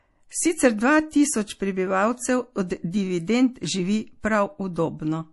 Sicer dva tisoč prebivalcev od dividend živi prav udobno.